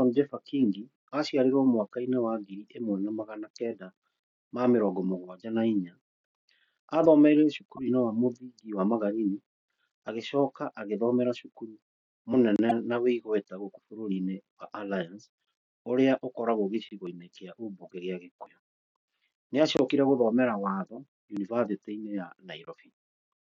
Jepha Kingi, aciarirwo mwaka-inĩ wa ngiri ĩmwe na magana kenda ma mĩrongo mũgwanja na inya. Athomeire cukuru-inĩ wa mũthingi wa Magarini, agĩcoka agĩthomera cukuru mũnene na wĩ igweta gũkũ bũrũri-inĩ wa Alliance, ũrĩa ũkoragwo gĩcigo-inĩ kwa ũbunge gĩa Gikũyũ. Nĩ acokire gũthomera watho unibacitĩ-inĩ ya Nairobi.